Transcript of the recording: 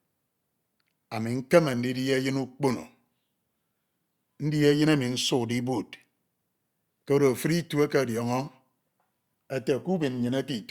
ami nkeme. ndidi ukpono, ndi eyin emi nsukde ibud koro efuri ito eke ọdiọñọ ete ke ubim mmyin eke